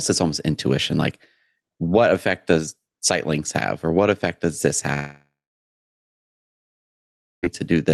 it's almost intuition like, what effect does site links have? Or what effect does this have? me to do